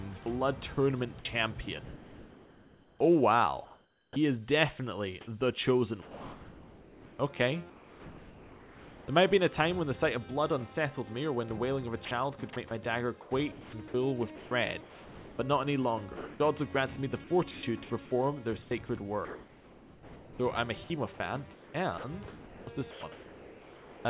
Blood Tournament Champion. Oh wow. He is definitely the chosen one. Okay, there may have been a time when the sight of blood unsettled me or when the wailing of a child could make my dagger quake and fill with dread. But not any longer. The gods have granted me the fortitude to perform their sacred work. So I'm a Hemophant, and what's this one? That's